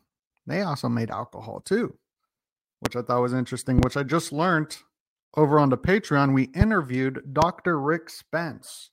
they also made alcohol too, which I thought was interesting, which I just learned over on the Patreon. We interviewed Dr. Rick Spence.